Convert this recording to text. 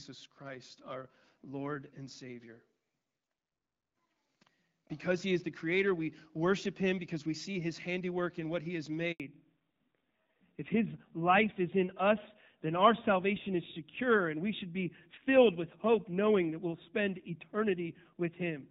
Christ, our Lord and Savior. Because he is the creator, we worship him because we see his handiwork and what he has made. If his life is in us, then our salvation is secure and we should be filled with hope, knowing that we'll spend eternity with him.